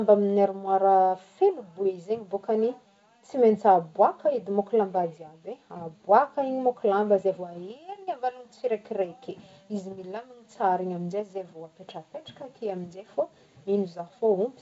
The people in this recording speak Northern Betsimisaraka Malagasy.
amin'ny armoir feno boe zegny bôkany tsy maintsy aboaka edy môko lamba jiaby, aboaka igny môko lamba zey vo aherigny avalogno tsiraikiraiky, izy milamigny tsara igny aminjay zay vô apetrapetraka ake amzay fô, mino za fô omby